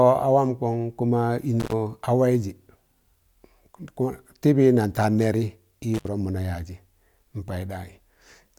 a wam kọn kuma ịnọ a waịzị tịbị nan taan nẹrị ị wụdọm mọna yajị n paịɗayị,